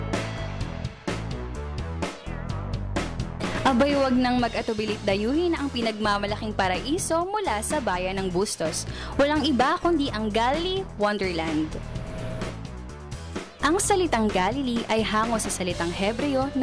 Abay huwag nang mag-atubilit dayuhin ang pinagmamalaking paraiso mula sa bayan ng Bustos. Walang iba kundi ang Galilee Wonderland. Ang salitang Galilee ay hango sa salitang Hebreo